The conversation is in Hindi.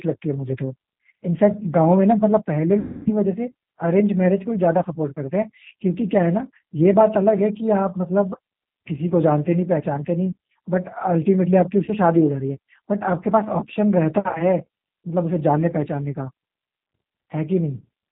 लगती है मुझे तो इनफैक्ट गाँव में ना मतलब पहले वजह से अरेंज मैरिज को ज्यादा सपोर्ट करते हैं क्योंकि क्या है ना ये बात अलग है कि आप मतलब किसी को जानते नहीं पहचानते नहीं बट अल्टीमेटली आपकी उससे शादी हो जा रही है बट आपके पास ऑप्शन रहता है मतलब उसे जानने पहचानने का है कि नहीं